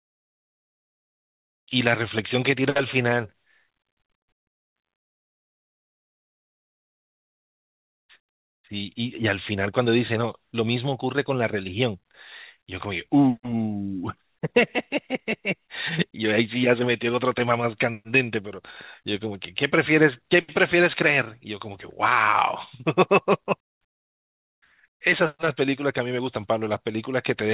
Y la reflexión que tira al final. Y, y, y al final cuando dice, no, lo mismo ocurre con la religión. Y Yo como, que, uh, uh. Y Yo ahí sí ya se metió en otro tema más candente, pero yo como que, ¿qué prefieres, qué prefieres creer? Y yo como que, wow. Esas son las películas que a mí me gustan, Pablo, las películas que te